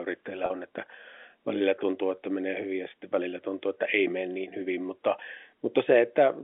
yrittäjillä on, että välillä tuntuu, että menee hyvin ja sitten välillä tuntuu, että ei mene niin hyvin, mutta, mutta se, että